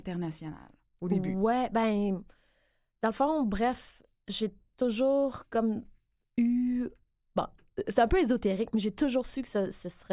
l'international au début. Ouais, ben dans le fond, bref, j'ai toujours comme eu bon, c'est un peu ésotérique, mais j'ai toujours su que ce serait